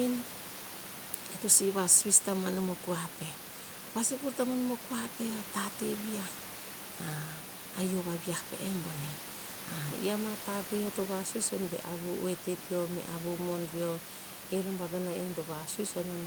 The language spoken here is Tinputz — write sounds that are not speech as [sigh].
e to si vasus tamoan nom o koa peh, vasikur tamoan nom o koa peh a tate viah, [hesitation] a hio vaviah pe eh boneh. [hesitation] i ama tate eo to vasus oin pe avu oete peo, me avu mon peo, ir a buaton na'ian to vasus o aneneo